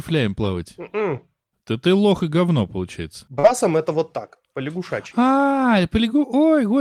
баттерфляем плавать. Mm-mm. М-м. Ты, ты лох и говно, получается. Брасом это вот так, полягушачий. А, полягу... Ой,